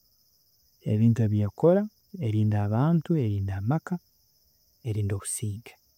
ebintu ebi ekola erinda abantu, erinda amaka, erinda obusinge,